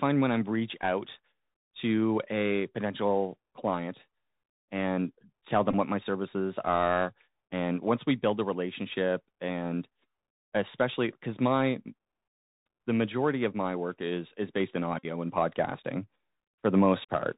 find when I'm reach out to a potential client. and tell them what my services are. And once we build a relationship and especially because my the majority of my work is is based in audio and podcasting for the most part.